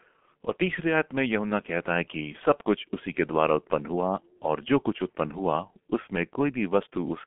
और तीसरी आयत में ना कहता है कि सब कुछ उसी के द्वारा उत्पन्न हुआ और जो कुछ उत्पन्न हुआ उसमें कोई भी वस्तु उसके